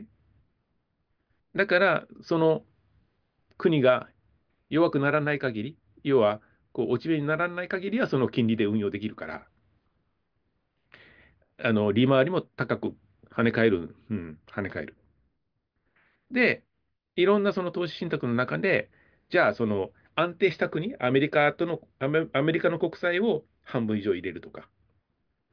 ね。だから、その国が弱くならない限り、要は、こう、落ち目にならない限りは、その金利で運用できるから、あの、利回りも高く跳ね返る、うん、跳ね返る。で、いろんなその投資信託の中で、じゃあ、その、安定した国、アメリカとの、アメ、アメリカの国債を半分以上入れるとか、